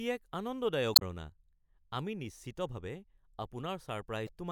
এক আনন্দদায়ক ধাৰণা! আমি নিশ্চিতভাৱে আপোনাৰ ছাৰপ্ৰাইজৰ অনুৰোধটো